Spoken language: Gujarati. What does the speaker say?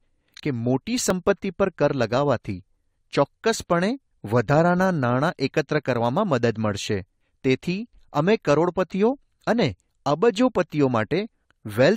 કે મોટી સંપત્તિ પર કર લગાવવાથી ચોક્કસપણે વધારાના નાણાં એકત્ર કરવામાં મદદ મળશે તેથી અમે કરોડપતિઓ અને અબજોપતિઓ માટે વેલ્થ